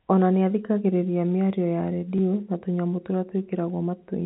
ona nĩathikagĩrĩria mĩario ya redio na tunyamũ turĩa twikiragwo matũinĩ